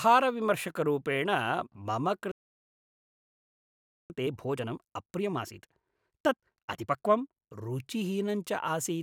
आहारविमर्शकरूपेण मम कृते भोजनं अप्रियम् आसीत्। तत् अतिपक्वं रुचिहीनं च आसीत्।